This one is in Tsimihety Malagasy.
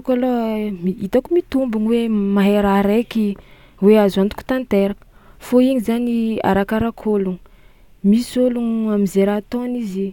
aloha mi- hitako mitombogno hoe mahay raha raiky hoe azo antoko tanteraka fô igny zany arakaraka ôlogno, misy ôlogno am'zay raha ataony izy